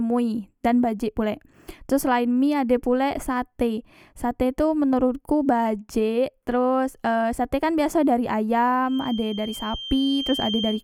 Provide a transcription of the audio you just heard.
temui dan bajik pulek teros selaen mie ade pulek sate sate tu menurutku bajik teros e satekan biaso dari ayam ade dari sapi teros ade dari